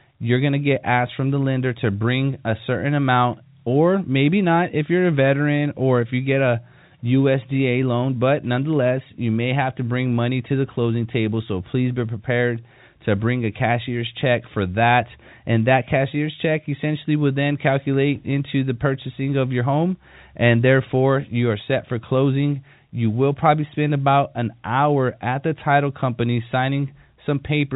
You're going to get asked from the lender to bring a certain amount or maybe not if you're a veteran or if you get a USDA loan, but nonetheless, you may have to bring money to the closing table. So please be prepared to bring a cashier's check for that. And that cashier's check essentially would then calculate into the purchasing of your home, and therefore you are set for closing. You will probably spend about an hour at the title company signing some papers